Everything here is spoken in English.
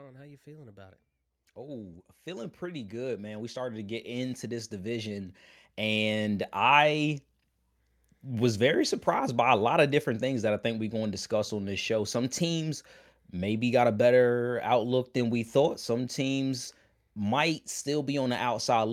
Sean, how you feeling about it? Oh, feeling pretty good, man. We started to get into this division and I was very surprised by a lot of different things that I think we're going to discuss on this show. Some teams maybe got a better outlook than we thought. Some teams might still be on the outside